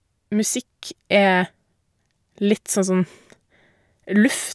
musikk er litt sånn som luft,